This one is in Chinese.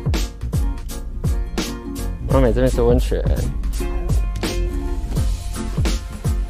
阿美这边是温泉，